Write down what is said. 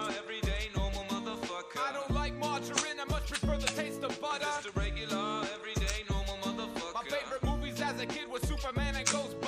everyday, normal motherfucker. I don't like margarine, I much prefer the taste of butter. I'm Just a regular, everyday, normal motherfucker. My favorite movies as a kid were Superman and Ghostbusters.